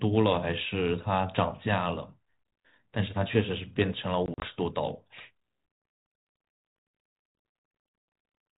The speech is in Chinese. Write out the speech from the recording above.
多了还是它涨价了，但是它确实是变成了五十多刀。